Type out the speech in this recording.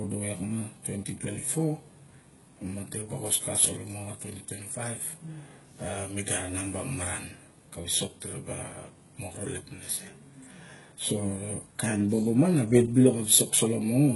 vovodo iak ma 2024. A namba ti ga xas ka uso xa 2025. A mi gat a namba mamaran ka visok da raba ralep nenese. So kain bobo ma na vet bilok a visok so lamo